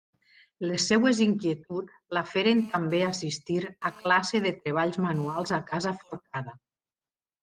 Les seues inquietuds la feren també assistir a classe de treballs manuals a casa Forcada.